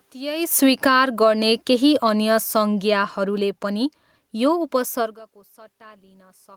प्रत्यय स्वीकार गर्ने केही अन्य संज्ञाहरूले पनि यो उपसर्गको सट्टा लिन